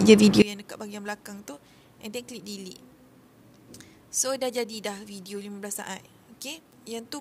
je video yang dekat bahagian belakang tu And then klik delete So dah jadi dah video 15 saat Okay Yang tu